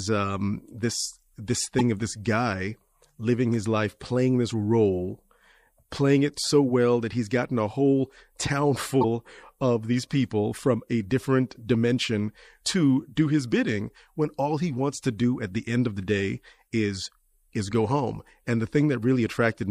um, this this thing of this guy living his life, playing this role, playing it so well that he's gotten a whole town full of these people from a different dimension to do his bidding when all he wants to do at the end of the day is is go home. And the thing that really attracted